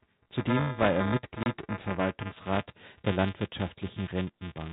Zudem war er Mitglied im Verwaltungsrat der Landwirtschaftlichen Rentenbank.